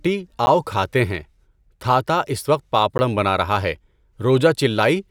Party, آؤ کھاتے ہیں۔ تھاتا اس وقت پاپڑم بنا رہا ہے۔ روجا چلائی،